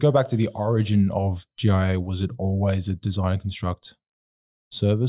go back to the origin of GIA, was it always a design and construct service